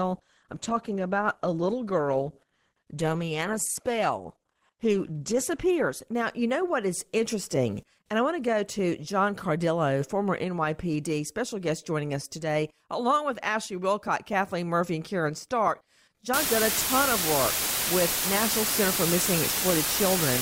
I'm talking about a little girl, Domiana Spell, who disappears. Now, you know what is interesting? And I want to go to John Cardillo, former NYPD special guest joining us today, along with Ashley Wilcott, Kathleen Murphy, and Karen Stark. John did a ton of work with National Center for Missing and Exploited Children,